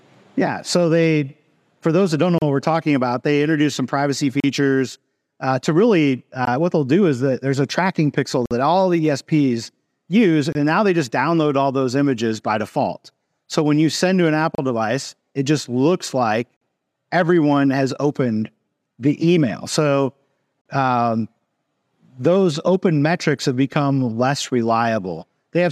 Yeah. So they, for those that don't know what we're talking about, they introduced some privacy features uh, to really. Uh, what they'll do is that there's a tracking pixel that all the ESPs use. And now they just download all those images by default. So when you send to an Apple device, it just looks like everyone has opened the email. So um, those open metrics have become less reliable. They have